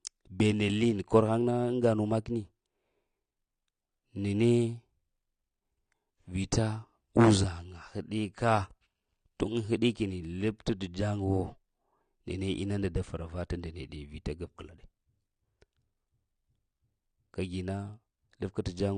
benellin kor haŋ na ŋa nu makeni, nane vita uzhana heɗeka, tun heɗe ka ɗe labta t jaŋah wo. neɗe innu nda da fara vata nda neɗe vita gaf gla ɗe, ka gina, laftaka t jaŋa